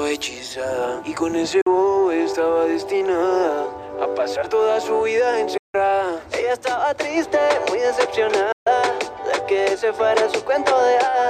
hechizada y con ese bobo estaba destinada a pasar toda su vida encerrada. Ella estaba triste, muy decepcionada de que se fuera su cuento de hadas.